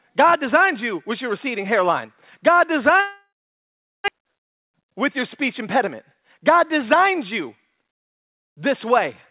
God designed you with your receding hairline. God designed with your speech impediment. God designed you this way.